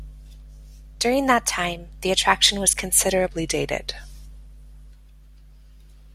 During that time, the attraction was considerably dated.